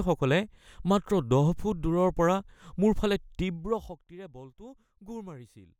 খেলুৱৈসকলে মাত্ৰ ১০ ফুট দূৰৰ পৰা মোৰ ফালে তীব্ৰ শক্তিৰে বলটো গোৰ মাৰিছিল|